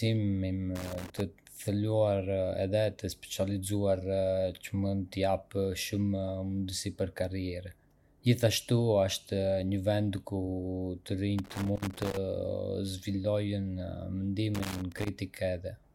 arsimim të thelluar edhe të specializuar që mund të hap shumë mundësi për karrierë. Gjithashtu, asht një vend ku të rinjtë mund të zhvillojnë mendimin kritik edhe